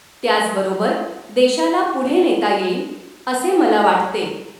त्याचबरोबर देशाला पुढे नेता येईल , असे मला वाटते.